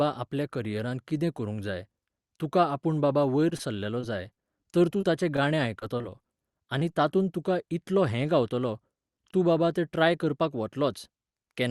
आपल्या करियरांत कितें करूंक जाय, तुका आपूण बाबा वयर सरलेलो जाय, तर तूं ताचें गाणें आयकतलो, आनी तातूंत तुका इतलो हें गावतलो, तूं बाबा तें ट्राय करपाक वतलोच,